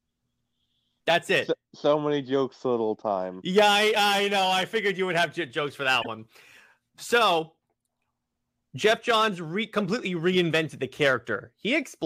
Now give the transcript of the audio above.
That's it. So, so, many jokes, little time. Yeah, I, I know. I figured you would have j- jokes for that one. So Geoff Johns re- completely reinvented the character. He